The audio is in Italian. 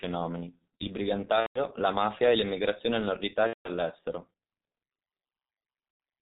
fenomeni: il brigantaggio, la mafia e l'emigrazione al nord Italia all'estero.